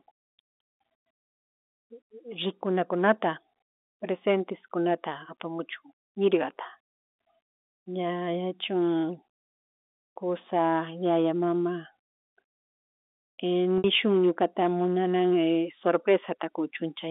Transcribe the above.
rikunakunata, presenteskunata apamuchun mirgata, ña kusha, yaya, mama nishun ñukata munanan sorpresata kuchun chay